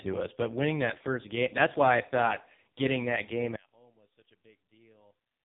to us. But winning that first game, that's why I thought getting that game at home was such a big deal.